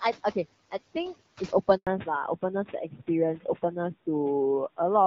I okay I think it's openness lah openness to experience openness to a lot of